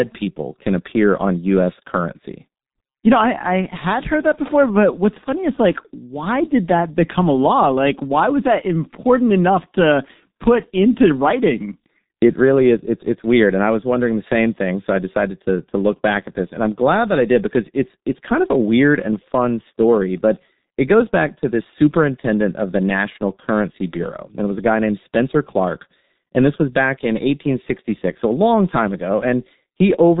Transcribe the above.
people can appear on U.S. currency? You know, I, I had heard that before, but what's funny is like, why did that become a law? Like, why was that important enough to put into writing? It really is. It's it's weird, and I was wondering the same thing. So I decided to to look back at this, and I'm glad that I did because it's it's kind of a weird and fun story, but it goes back to this superintendent of the National Currency Bureau, and it was a guy named Spencer Clark, and this was back in 1866, so a long time ago, and he